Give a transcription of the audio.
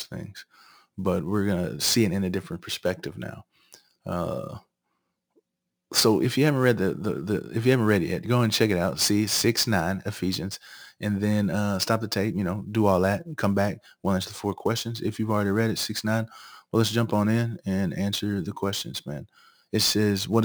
things but we're gonna see it in a different perspective now. Uh, so if you haven't read the, the, the if you haven't read it yet, go and check it out. See six nine Ephesians, and then uh, stop the tape. You know, do all that, come back. We'll answer the four questions. If you've already read it, six nine. Well, let's jump on in and answer the questions, man. It says, what